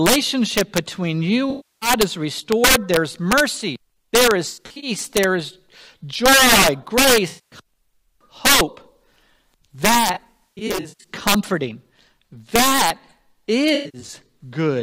relationship between you God is restored. There's mercy. There is peace, there is joy, grace, hope. That is comforting. That is good